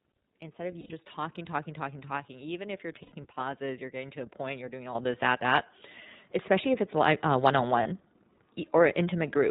Instead of you just talking, talking, talking, talking, even if you're taking pauses, you're getting to a point, you're doing all this, that, that, especially if it's like one on one or an intimate group,